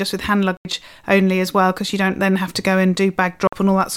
just with hand luggage only as well, because you don't then have to go and do bag drop and all that